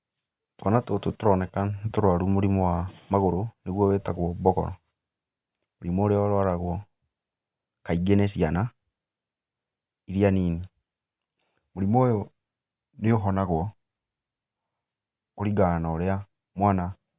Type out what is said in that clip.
Twana tũtũ tũroneka nĩtũrwaru mũrimũ wa magũrũ, nĩguo wĩtagũo mbogoro. Mũrimũ ũrĩa ũrwaragwo kaingĩ nĩ ciana, iria nini. Mũrimũ ũyũ nĩũhonagwo kũringana na ũrĩa mwana